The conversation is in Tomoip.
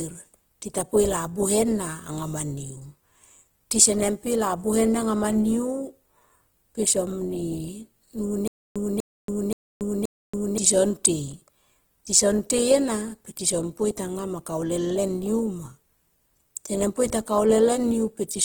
tita po e labuhe na anga ma niu tisana po e labuhe na anga ma niu pe son ni nunia tisonin tei. Tison tei ena pe tison poi tonga kaulele niu ma sen poi tang kau lele niu pe